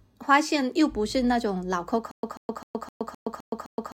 发现又不是那种老 Coco